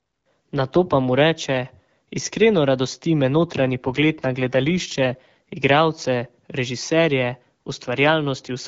Nato pa mu reče: "Iskreno radosti me notranji pogled na gledališče, igralce, režiserje, ustvarjalnosti